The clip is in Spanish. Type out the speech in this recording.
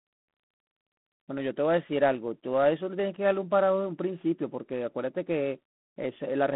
Bueno, yo te voy a decir algo. Tú a eso le tienes que darle un parado de un principio, porque acuérdate que es, eh, la